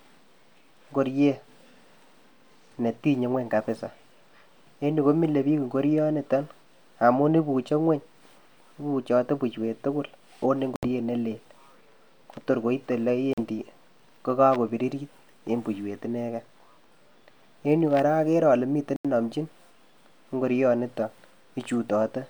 ngoriet netinye ngweny kabisa en yuu komile bik ingorio niton amun ibuche ngueny ibuchote puiswet tukul onii ingoriet nelel torkoite lewendii kokokobiriri en boiywet inegen, en yuu koraa okere ole mi nenomchin iingorio niton ichutote